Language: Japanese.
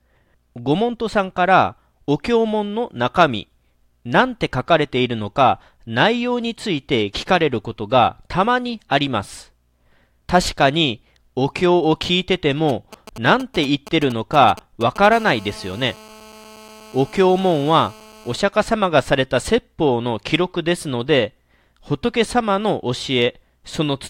御門徒さんからお経文の中身なんて書かれているのか内容について聞かれることがたまにあります確かにお経を聞いててもなんて言ってるのかわからないですよねお経文はお釈迦様がされた説法の記録ですので仏様の教えその